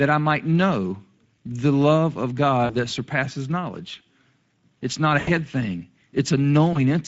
that I might know the love of God that surpasses knowledge. It's not a head thing, it's a knowing